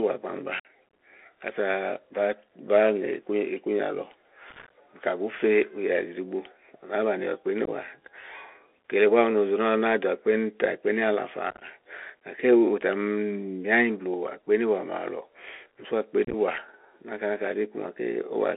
bànba kása bàa bà ŋè ikùnya lɔ. Kayi bùú fe ùyà ìzì ɖìigbo ù ɖàá banìi àkpé íniwà. Kele búá u no zo nɔ̀lɔ ú náa bàni àkpé íìntã blɛ̀ɛ íniàlã fàà, gàké ùtà miɖì ányi blù àkplé íniwàà. Sù àkplé ínìwà náka náka ɖi iku màa ówò